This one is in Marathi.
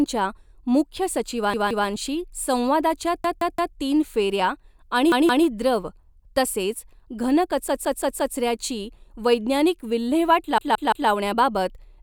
मुख्य सचिवांशी संवादाच्या तीन फेऱ्या आणि द्रव तसेच घन कचऱ्याची वैज्ञानिक विल्हेवाट लावण्याबाबत